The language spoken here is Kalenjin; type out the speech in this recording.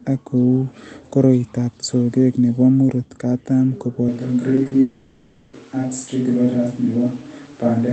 ko uu koroitap sogeek ne po murot kaataam, kobooto gray leaf ak streak virus ne bo bandek